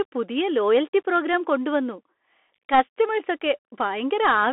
പുതിയ loyalty programme കൊണ്ടുവന്നു. Customers ഒക്കെ ഭയങ്കര